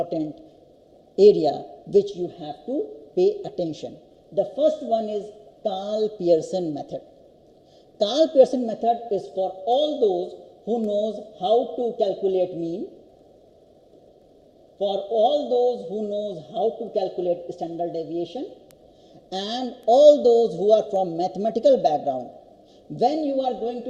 important area which you have to pay attention. The first one is Karl Pearson method. Karl Pearson method is for all those who knows how to calculate mean, for all those who knows how to calculate standard deviation, and all those who are from mathematical background. When you are going